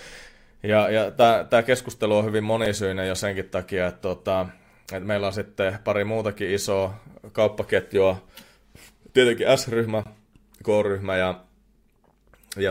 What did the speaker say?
Ja, ja tämä keskustelu on hyvin monisyinen jo senkin takia, että, tota, et meillä on sitten pari muutakin isoa kauppaketjua, tietenkin S-ryhmä, K-ryhmä ja, ja